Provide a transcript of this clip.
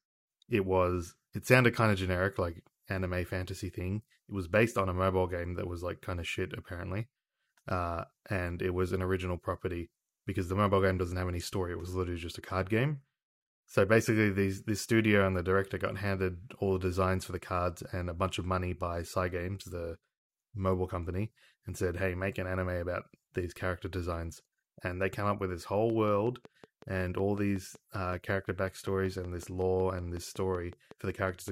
it was it sounded kind of generic, like anime fantasy thing. It was based on a mobile game that was like kind of shit apparently, uh, and it was an original property because the mobile game doesn't have any story. It was literally just a card game. So basically, these this studio and the director got handed all the designs for the cards and a bunch of money by Cygames, the mobile company, and said, "Hey, make an anime about these character designs." And they came up with this whole world and all these uh, character backstories and this lore and this story for the characters to